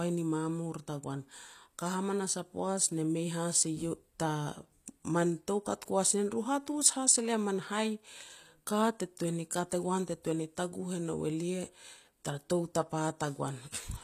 toai ni mamur tagoan. Ka hamanas a poaj ne mei has eiou man toukat ku has ni ien, ru hatuj has e lia man hai ka te tuan ni kat e goan, te tuan ni taguh e nou e lia tar tou tapa tagoan.